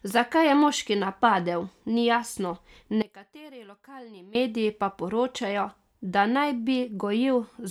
Zakaj je moški napadel, ni jasno, nekateri lokalni mediji pa poročajo, da naj bi gojil